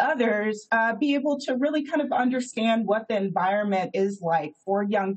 others uh, be able to really kind of understand what the environment is like for young